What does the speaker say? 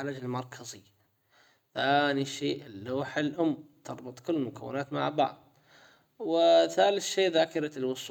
المركزي ثاني شي اللوحة الام تربط كل المكونات مع بعض وثالث شي ذاكرة الوصول